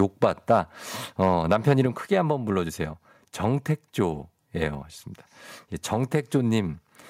욕받다? 어, 남편 이름 크게 한번 불러주세요. 정택조. 예요. 하셨습니다. 예, 정택조님,